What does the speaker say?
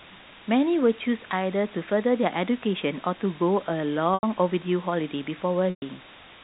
many will choose either to further their education or to go a long overdue holiday before working